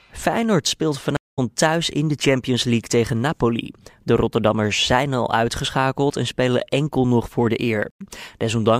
Feyenoord speelt vanavond thuis in de Champions League tegen Napoli. De Rotterdammers zijn al uitgeschakeld en spelen enkel nog voor de eer. Desondanks